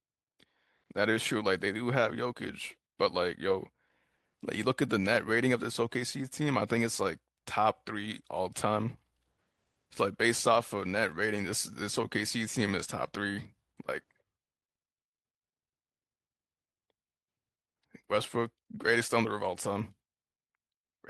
That is true. Like they do have Jokic, but like yo. Like you look at the net rating of this OKC team, I think it's like top three all time. It's like based off of net rating, this this OKC team is top three. Like Westbrook, greatest thunder of all time,